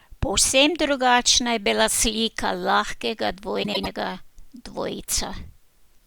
Povsem drugačna je bila slika lahkega dvojnega dvojca.